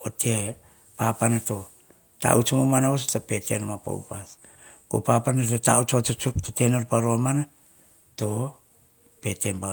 otei panana to tavuts momoana voso to penoma pa upas ko papana to tavuts vavatsutsuk to tenor paromana to pe te bau